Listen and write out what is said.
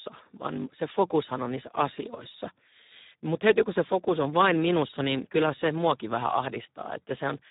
vaan se fokushan on niissä asioissa. Mutta heti kun se fokus on vain minussa, niin kyllä se muakin vähän ahdistaa, että se on